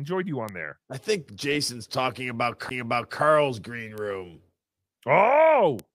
enjoyed you on there. I think Jason's talking about Carl's green room. Oh,